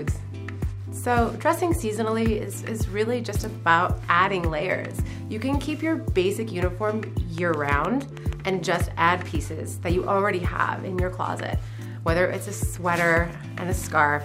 boots. So dressing seasonally is, is really just about adding layers. You can keep your basic uniform year round and just add pieces that you already have in your closet. Whether it's a sweater and a scarf,